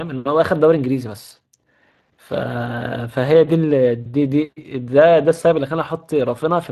إن هو أخد دوري إنجليزي بس ف... فهي دي ال... دي دي ده ده السبب اللي خلاني احط رافينا في